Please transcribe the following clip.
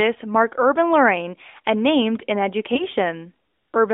Mark Urban Lorain and named in education. Urban